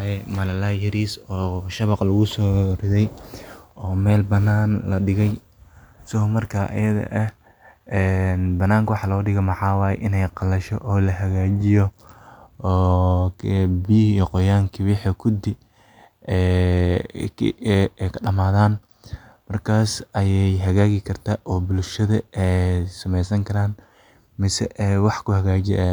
malay yar oo shabaq lagu soo riday oo meel bannaan la dhigay. Waxa loo dhigay waa inay qalasho, biyo iyo qoyaan ka dhammaadaan, markaasna la hagaajin karo oo bulshada sameysan karto